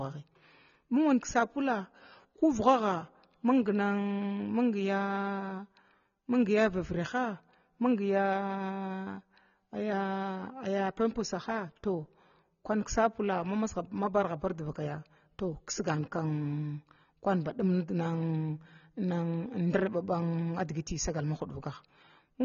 bi mingwan ki sabula ku vigaga min ning ming ya ming ya vaviraha ming ya aya aya pihpusaha, to kun ki sabula ma barga bar divakaya, to kisga kun badim nan dirbiban digiti sagal ma hudviga